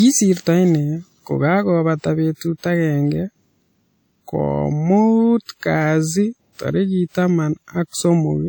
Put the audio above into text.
Kisiirto inne kokakobata betut agenge komuut kasi tarik taman ak somok